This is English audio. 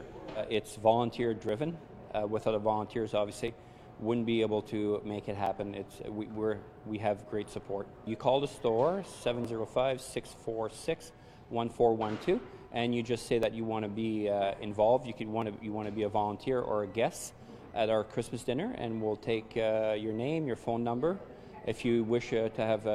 Uh, it's volunteer driven. Uh, without the volunteers, obviously, wouldn't be able to make it happen. It's we, we're we have great support. You call the store 705-646-1412, and you just say that you want to be uh, involved. You could want to you want to be a volunteer or a guest at our Christmas dinner, and we'll take uh, your name, your phone number. If you wish uh, to have